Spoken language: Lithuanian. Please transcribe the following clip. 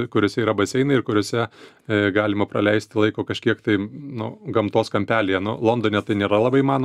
kuriuose yra baseinai ir kuriuose e, galima praleisti laiko kažkiek tai nu, gamtos kampelėje. Nu, Londone tai nėra labai manoma,